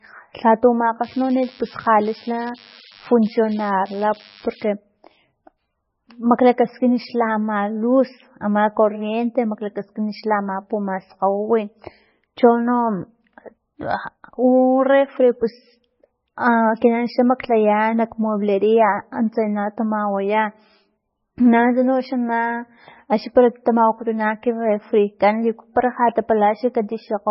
lhatu makgalhnunit pus lhala xla funcionarla porque maklakaskin ama luz, ama corriente, maklakaskin xla ama pumaskgawiwin chono refri pus akinan xa maklaya nak muebleria antsa na tamawaya nanuntsa no xa na axni para tamawakutuna ki refrikan liku para ja tapalaxla kati xokgo